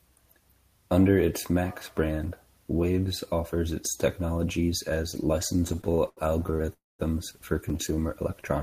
Under its Maxx brand, Waves offers its technologies as licensable algorithms for consumer electronics.